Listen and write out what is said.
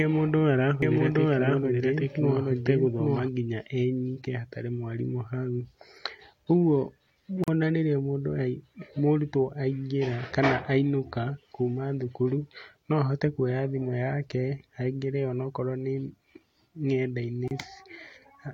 mũndũ arahũthĩra tekinoronjĩ, no ahote gũthoma nginya e nyike hatarĩ mwarimũ hau, ũguo o na rĩrĩa mũrutwo aingĩra kana ainũka kuma thukuru no ahote kuoya thimũ yake, aingĩre o na korwo nĩ ng'enda-inĩ